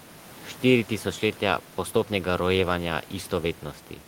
Štiri tisočletja postopnega rojevanja istovetnosti.